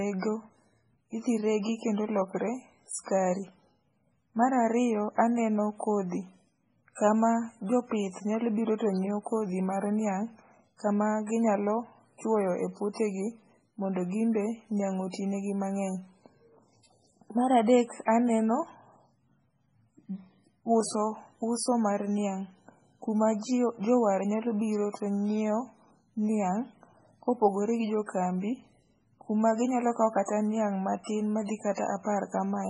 reg idhi regi kendo lokre skari. Marariyo, aneno kodhi kama jopith nyalo biro to nyiewo kodhi mar niang'. Kama ginyalo chwoyo e puothe gi, mondo gimbe niang' oti negi mang'eny. Maradek aneno uso, uso mar niang'. Kuma jio jowar nyalo biro to nyiewo niang', kopogore gi jo kambi. Kuma ginyalo kawo kata niang' matin madhi kata apar kamae,